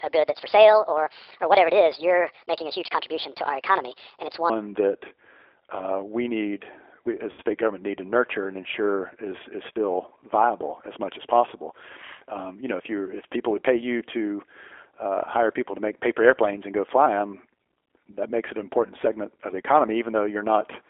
a, good that's for sale or or whatever it is. You're making a huge contribution to our economy, and it's one that uh, we need we as state government need to nurture and ensure is, is still viable as much as possible. Um, you know, if you if people would pay you to uh, hire people to make paper airplanes and go fly them, that makes it an important segment of the economy, even though you're not